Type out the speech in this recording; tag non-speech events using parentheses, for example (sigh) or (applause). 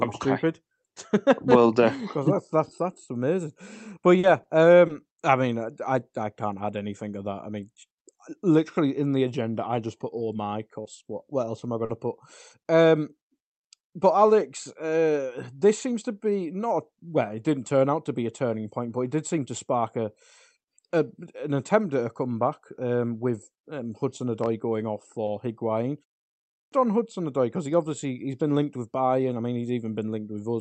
them okay. stupid. (laughs) well done. Because (laughs) that's that's that's amazing. But yeah, um, I mean, I I can't add anything to that. I mean, literally in the agenda, I just put all oh, my costs. What what else am I going to put? Um, but Alex, uh, this seems to be not well. It didn't turn out to be a turning point, but it did seem to spark a, a an attempt at a comeback um, with um, Hudson Odoi going off for Higuain. on Hudson Odoi, because he obviously he's been linked with Bayern. I mean, he's even been linked with us,